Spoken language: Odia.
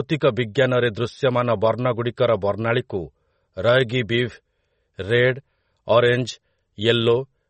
ଭୌତିକ ବିଜ୍ଞାନରେ ଦୃଶ୍ୟମାନ ବର୍ଣ୍ଣଗୁଡ଼ିକର ବର୍ଣ୍ଣାଳିକୁ 'ରୟଗିବିଭ୍' - ରେଡ୍, ଅରେଞ୍ଜ୍, ୟେଲ୍ଲୋ,